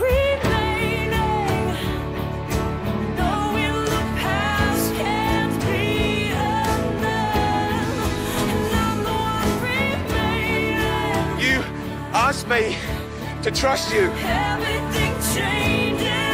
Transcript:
remaining. the past can't be You asked me to trust you. Everything changed.